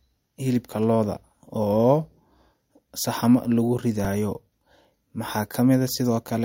hilibka looda oo saxamo lagu ridaayo ,maxaa kamid eh sidoo kale